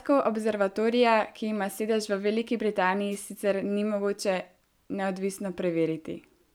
observatorija, ki ima sedež v Veliki Britaniji, sicer ni mogoče neodvisno preveriti.